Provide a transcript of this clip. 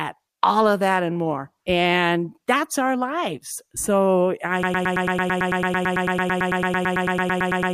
had all of that and more. And that's our lives. So I